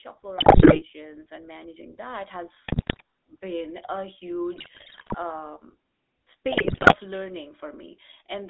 shop floor operations and managing that has been a huge um, space of learning for me and